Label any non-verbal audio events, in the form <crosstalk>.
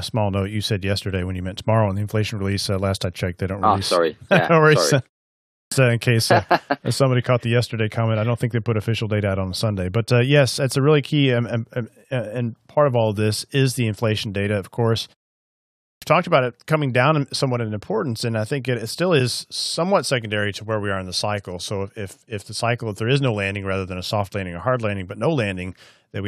small note. You said yesterday when you meant tomorrow on the inflation release. Uh, last I checked, they don't ah, release. Oh, sorry. <laughs> Yeah, Sorry. <laughs> uh, in case uh, <laughs> somebody caught the yesterday comment. I don't think they put official data out on Sunday, but uh, yes, it's a really key. Um, um, um uh, and part of all of this is the inflation data, of course we've talked about it coming down somewhat in importance, and I think it, it, still is somewhat secondary to where we are in the cycle. So if, if, if the cycle, if there is no landing rather than a soft landing or hard landing, but no landing that we